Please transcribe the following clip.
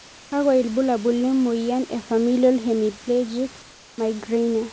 Kakwa ibulabul le moyian e Familial hemiplegic migrainer?